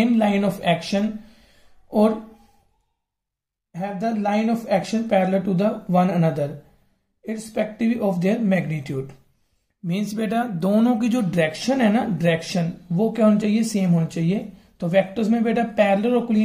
line of action और have the line of action parallel to the one another irrespective of their magnitude means बेटा दोनों की जो direction है ना डायरेक्शन वो क्या होना चाहिए सेम होना चाहिए तो वेक्टर्स में बेटा पैरलर और क्लीनियर